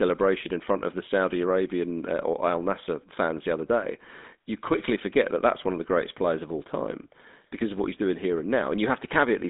celebration in front of the Saudi Arabian uh, or Al Nassr fans the other day. You quickly forget that that's one of the greatest players of all time because of what he's doing here and now. And you have to caveat these